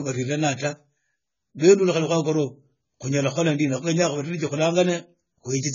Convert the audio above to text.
warerhana ta khunyala khukhola ndina bandu badiriji khenyekhana khulangane khwikhitsane